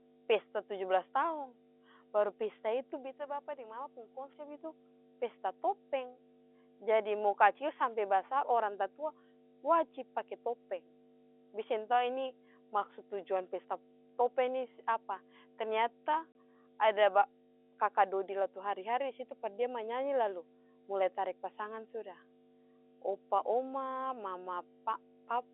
pesta tuju blas taong, baru pesta itu beta bapa deng mama pung konsep itu pesta topeng, jadi mo kacil sampe basar orang tatua wajib pake topeng, beta seng tau ini maksud tujuan pesta topeng nih apa? Ternyata ada kaka dody latuharihari disitu par dia manyanyi lalu mulai tarek pasangan sudah opa oma mama pa-papa.